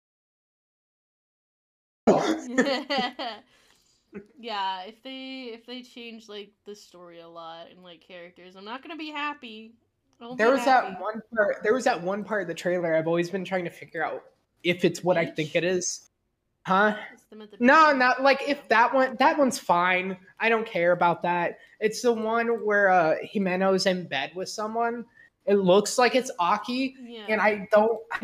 they no. yeah, if they if they change like the story a lot and like characters, I'm not gonna be happy. There be was happy. that one part. There was that one part of the trailer. I've always been trying to figure out if it's what I think it is. Huh? No, not like if that one that one's fine. I don't care about that. It's the one where uh Himeno's in bed with someone. It looks like it's Aki, yeah. and I don't I